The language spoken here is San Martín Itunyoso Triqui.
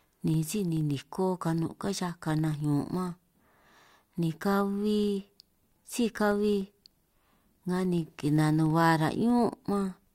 ni síj ni niko kanun kán xihia kananj ñun' man ni kabi síj kabi, nga ni kinanuhua ra' ñún man